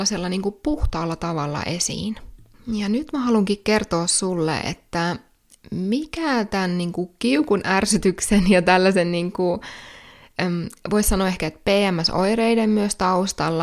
sellaisella niinku puhtaalla tavalla esiin. Ja nyt mä haluankin kertoa sulle, että mikä tämän niin kuin, kiukun ärsytyksen ja tällaisen, niin kuin, voisi sanoa ehkä, että PMS-oireiden myös taustalla